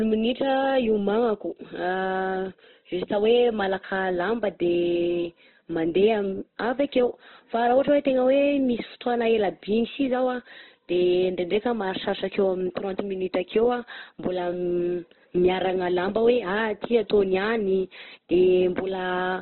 minitra hiomanako juste hoe malaka lamba de mande ami- ava akeo, fa ra ohatra oe tena hoe misy fotoana elabe igny sy zaho, de ndraindraika ah maharitraritra akeo amin'ny trente minitra akeo mbola miarana lamba oe ty atao niany mbola